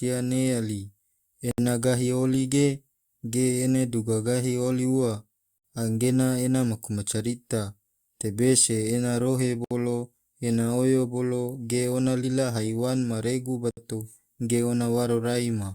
ngone ne yali, ena gahi oli ge, ge ene duga gahi oli ua, anggena ena maku macarita, tebe se ena rohe bolo, ena oyo bolo, ge ona lila haiwan ma regu bato, ge ona waro rai ma.